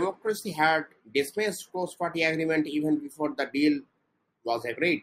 Democracy had dismissed cross-party agreement even before the deal was agreed.